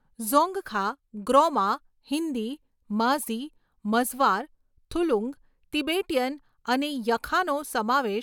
Dzongkha, Groma, Hindi, Majhi, Majhwar, Thulung, Tibetan અને યખાનો સમાવેશ